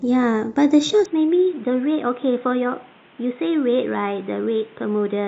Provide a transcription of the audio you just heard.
ya but the shorts maybe the red okay for your you say red right the red bermudas